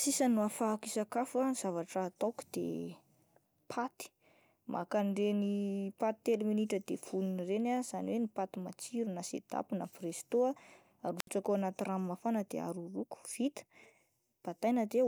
sisa no ahafahako hisakafo ah, ny zavatra ataoko de paty, maka an'ireny paty telo minitra de vonona ireny ah izany hoe paty matsiro na seedap na presto ah, arotsako ao anaty rano mafana dia arorohako, vita, bataina de